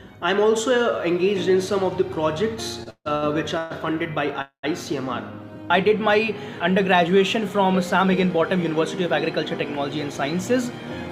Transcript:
I'm also engaged in some of the projects which are funded by ICMR. I did my undergraduation from Sam Higginbottom University of Agriculture, Technology and Sciences,